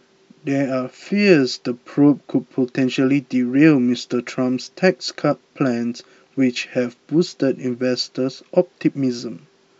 there are fears the probe could potentially derail Mister Trump's tax cut plans which have boosted investors optimism